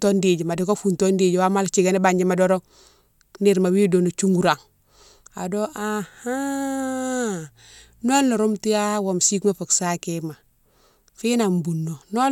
to didjima dika founto didjima wama ala thikani bandjima doron nire ma wi dounou djougouran ado ha haaa nolé no roume tiyak wonsiguema fou sakéma finan bouno nolé